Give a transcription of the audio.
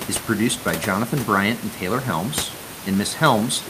is produced by Jonathan Bryant and Taylor Helms, and Miss Helms